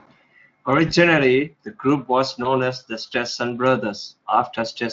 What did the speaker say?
Originally, the group was known as The Stetson Brothers, after Stetson